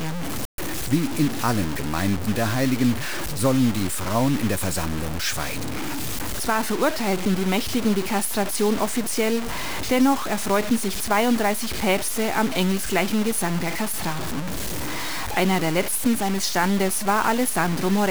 Wie in allen Gemeinden der Heiligen sollen die Frauen in der Versammlung schweigen. Zwar verurteilten die Mächtigen die Kastration offiziell, Dennoch erfreuten sich 32 Päpste am engelsgleichen Gesang der Kastraten. Einer der letzten seines Standes war Alessandro